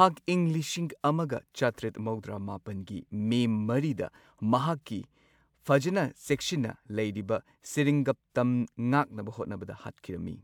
ꯃꯍꯥꯛ ꯏꯪ ꯂꯤꯁꯤꯡ ꯑꯃꯒ ꯆꯥꯇ꯭ꯔꯦꯠ ꯃꯧꯗ꯭ꯔꯥ ꯃꯥꯄꯟꯒꯤ ꯃꯦ ꯃꯔꯤꯗ ꯃꯍꯥꯛꯀꯤ ꯐꯖꯅ ꯆꯦꯛꯁꯤꯟꯅ ꯂꯩꯔꯤꯕ ꯁꯦꯔꯤꯡꯒꯞꯇꯝ ꯉꯥꯛꯅꯕ ꯍꯣꯠꯅꯕꯗ ꯍꯥꯠꯈꯤꯔꯝꯃꯤ꯫